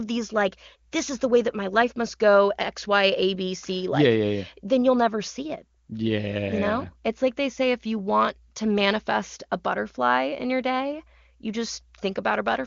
of these like this is the way that my life must go x y a b c like yeah, yeah, yeah. then you'll never see it yeah you know it's like they say if you want to manifest a butterfly in your day you just think about a